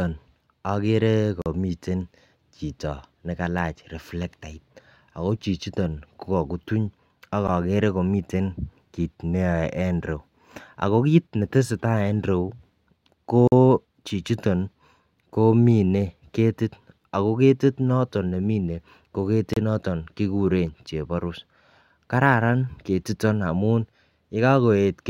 agere, agere komiten chito nekalach reflectait ako chichiton ko kakutuny, akagere komiten kit neyoe eng ireu ,ako kit netesetai eng ireu kochichiton ko mine ketit ako ketit noton nemine ko ketit noton nekikuren chebarus , Karan ketiton amun yekakoet